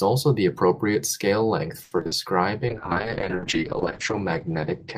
also the appropriate scale length for describing high-energy electromagnetic